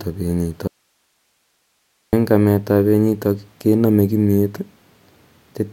nitok eng' amet ap penyitok kename kimiet